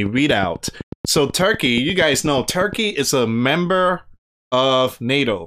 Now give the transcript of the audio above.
readout. So Turkey, you guys know Turkey is a member of NATO